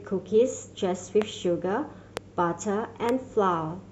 cookies just with sugar butter and flour